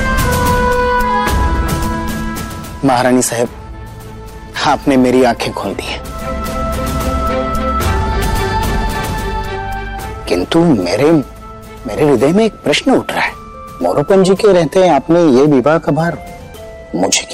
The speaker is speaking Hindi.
महारानी साहब आपने मेरी आंखें खोल दी हैं किंतु मेरे मेरे हृदय में एक प्रश्न उठ रहा है मोरोपन जी के रहते हैं आपने ये विवाह का भार मुझे